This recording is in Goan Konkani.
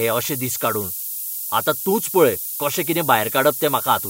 हे अशे दीस काडून. आतां तूच पळय कशें कितें भायर काडप तें म्हाका